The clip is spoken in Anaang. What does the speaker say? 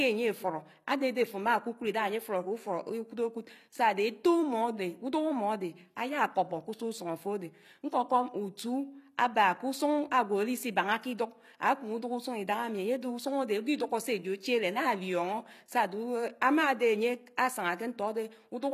k'ányé áfuró, ádédé áfo ámákukud ídáhá ányé áfuróké ùkùdokud, sádé éto ámódé, ùdùk ámódé áyákóbó kísò ùsuñ áfòdé. Ñkókóm ùtù ábá k'ùsuñ ágwo álisibáñáke íduk, ákùm ùduk ùsuñ ídáhámi ányédé ùsuñ ádé ágw'ídukó sá éjò áchiéré ánálióñó sádé ámádé ányé ásáñá ké ntódé, ùdùk